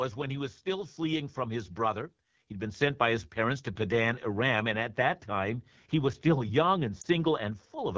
was when he was still fleeing from his brother. He'd been sent by his parents to Padan Aram, and at that time, he was still young and single and full of